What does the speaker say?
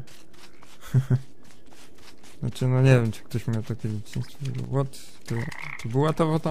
znaczy, no nie wiem, czy ktoś miał takie dzieciństwo. What? To, to była ta wata?